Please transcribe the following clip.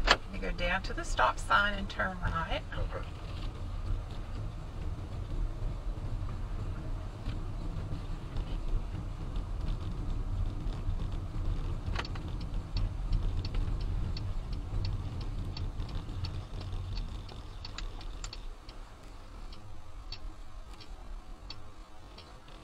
down to the stop sign and turn right. Okay.